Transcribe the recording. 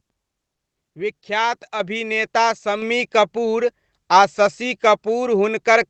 विख्यात अभिनेता शम्मी कपूर आ शशि कपूर हुनकर